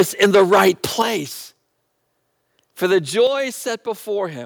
in the right place. For the joy set before him,